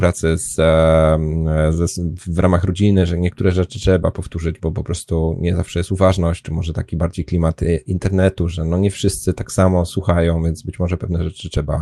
współpracy z, z, w ramach rodziny, że niektóre rzeczy trzeba powtórzyć, bo po prostu nie zawsze jest uważność, czy może taki bardziej klimat y, internetu, że no nie wszyscy tak samo słuchają, więc być może pewne rzeczy trzeba,